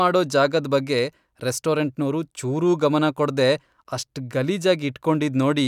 ಮಾಡೋ ಜಾಗದ್ ಬಗ್ಗೆ ರೆಸ್ಟೋರೆಂಟ್ನೋರು ಚೂರೂ ಗಮನ ಕೊಡ್ದೇ ಅಷ್ಟ್ ಗಲೀಜಾಗ್ ಇಟ್ಕೊಂಡಿದ್ದಿದ್ ನೋಡಿ